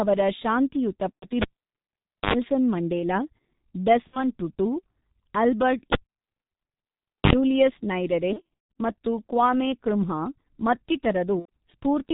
ಅವರ ಶಾಂತಿಯುತ ಪ್ರತಿರೋಧದಿಂದ Nelson Mandela, Desmond Tutu, Albert Julius Nyerere ಮತ್ತು ಕ್ವಾಮೆ ಕೃಮ್ಹಾ ಮತ್ತಿತರರು ಸ್ಫೂರ್ತಿ